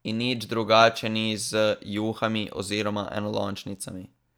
In nič drugače ni z juhami oziroma enolončnicami.